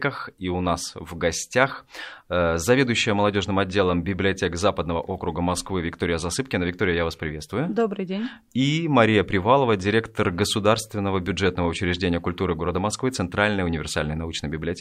и у нас в гостях э, заведующая молодежным отделом библиотек Западного округа Москвы Виктория Засыпкина. Виктория, я вас приветствую. Добрый день. И Мария Привалова, директор Государственного бюджетного учреждения культуры города Москвы, Центральная универсальная научная библиотека